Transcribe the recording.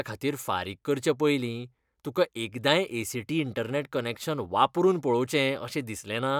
खातीर फारीक करचे पयलीं तुका एकदांय A. C. T. Internet connection वापरून पळोवचें अशें दिसलेंना?